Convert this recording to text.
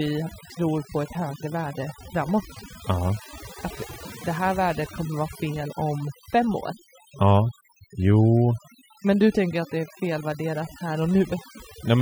vi tror på ett högre värde framåt. Ja. Att det här värdet kommer vara fel om fem år. Ja, jo. Men du tänker att det är felvärderat här och nu? Nej